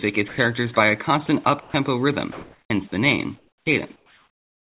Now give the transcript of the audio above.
music is characterized by a constant up tempo rhythm, hence the name cadence.